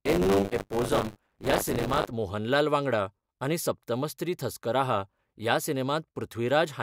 एननुम एप्पोझम ह्या सिनेमांत मोहनलाल वांगडा आनी सप्तमस्री थस्कराहा ह्या सिनेमांत पृथ्वीराज